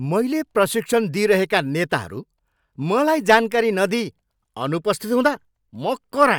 मैले प्रशिक्षण दिइरहेका नेताहरू मलाई जानकारी नदिई अनुपस्थित हुँदा मैले कराएँ